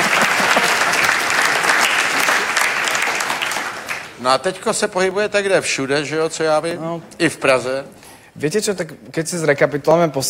No a teďko se pohybujete kde? Všude, že jo, co já vím? No. I v Praze? Víte, co? tak keď si zrekapitulujeme